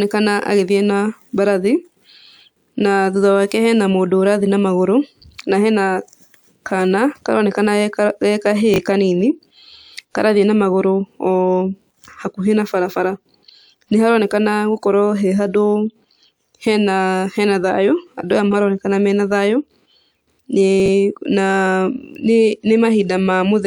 aronekana agĩthiĩ na mbarathi na thutha wake hena mũndũ ũrathiĩ na magũrũ na hena kana karonekana eg kahĩĩ kanini karathiĩ na magũrũ o hakuhĩ na barabara. Nĩharonekana gũkorwo he handũ hena hena thayũ, andũ aya maronekana mena thayũ na nĩ mahinda ma